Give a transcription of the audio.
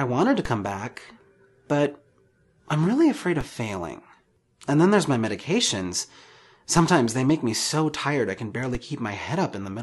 wanted to come back, but I'm really afraid of failing. And then there's my medications. Sometimes they make me so tired I can barely keep my head up in the middle